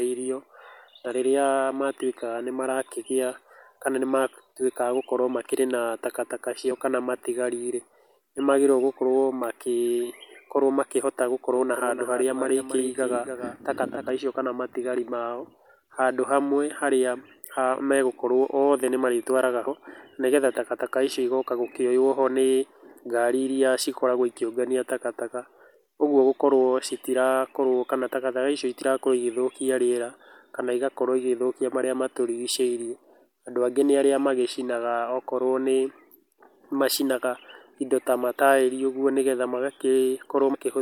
irio, na rĩrĩa matuĩka nĩ marakĩgĩa kana nĩ matuĩka agũkorũo makĩrĩ na takataka ciao kana matigarĩ rĩ, nĩ magĩrĩirũo gũkorũo magĩkorũo makĩhota gũkorũo na handũ harĩa marĩigaga takataka icio kana matigarĩ mao, handũ hamwe harĩa megũkorũo othe nĩ marĩtwaraga ho, nĩgetha takataka icio cigoka kuoywo nĩ ngari irĩa cikoragũo ikĩũngania takataka. Ũguo gũkorũo citirakorũo kana takataka icio itirakorũo ĩgĩthũkia rĩera kana igakorũo igĩthũkia marĩa matũrigicĩirie. Andũ nĩ arĩa magĩcinaga okorũo nĩ macinaga indo ta ma taĩri ũguo nĩgetha magagĩkorũo makĩhũthĩra